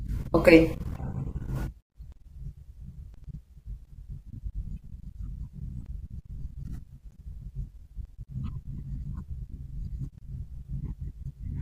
Ok,